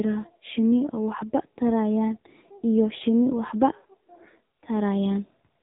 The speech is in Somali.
jira shinni aan waxba tarayn iyo shinni aan waxba tarayn